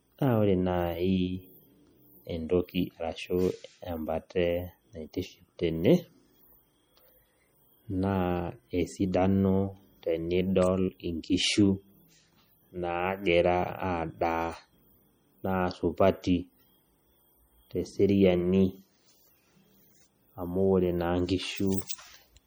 naa ore naaji esidano tenidol inkishu nagira adaa naa supati teseriani amu ore naa inkishu